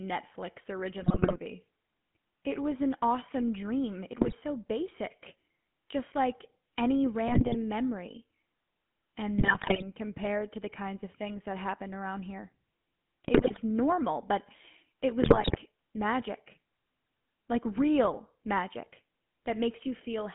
Netflix original movie. It was an awesome dream. It was so basic, just like any random memory and nothing compared to the kinds of things that happened around here. It was normal, but it was like magic, like real magic that makes you feel